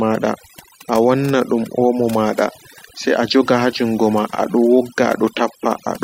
karemada awannadum omo maada se ajoga ha jungo ma ado wogga ado tappa ado